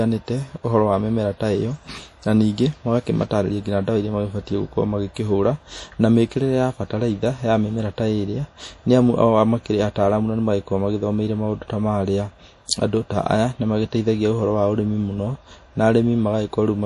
magĩtiganĩte ũhoro wa mĩmera ta ĩyo. Na ningĩ magakĩmatarĩria nginya ndawa irĩa magibatiĩ gũkorwo magĩkĩhũra, na mĩkĩrĩre ya bataraitha ya mĩmera ta ĩrĩa, nĩamu o makĩrĩ ataaramu na magĩkoragwo magĩthomeire maũndũ ta marĩa. Andũ ta aya, nĩmagĩteithagia ũhoro wa ũrĩmi mũno, na arĩmi magagĩkorwo rĩu